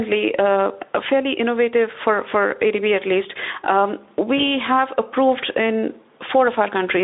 recently, uh, fairly innovative for, for ADB at least, um, we have approved in four of our countries